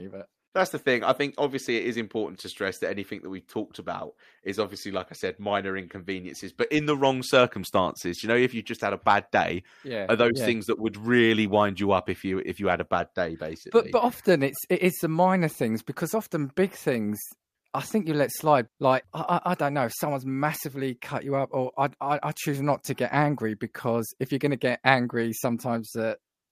but that's the thing. I think obviously it is important to stress that anything that we've talked about is obviously, like I said, minor inconveniences, but in the wrong circumstances. You know, if you just had a bad day, yeah, are those yeah. things that would really wind you up if you if you had a bad day, basically. But but often it's it's the minor things because often big things I think you let slide. Like, I, I, don't know, if someone's massively cut you up, or I, I, I choose not to get angry because if you're going to get angry sometimes at